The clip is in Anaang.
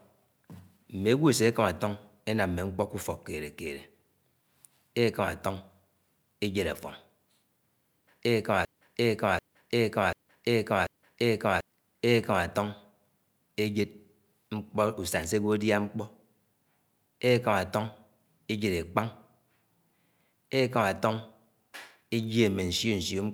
mm̃e àgwò esèkèmà átoñg enám mmẽ mkpó ké úfọk kélé-kélé. Ehámé àtóng ejed afoñg, ékámá èkámá àtóng ejéd ùsén sè agwo adíá mkpõ, ekámá atong èjèd ekpãng, ekámá etoñg ejìéd mm̃e nsío-nsío